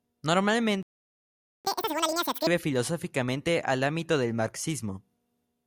Normalmente, esta segunda línea se adscribe filosóficamente al ámbito del marxismo.